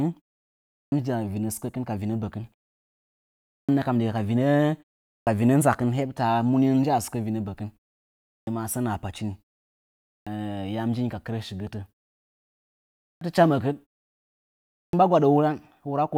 nzakɨn cham, nza vinə sɨkənkɨn, vinə bəkɨn? ka vinə heɓtaa mu nii nji a vinə bəkɨn? maa sə nahapachi nii. yam njinyi ka kɨrə shigətə? Taɗa tɨ chaməkɨn, mba gwaɗə wuran, wura